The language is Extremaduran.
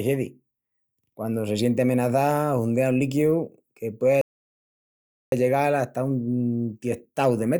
hiedi. Quandu se sienti amenazá, hundea un líquiu que puei allegal ata un tiestau de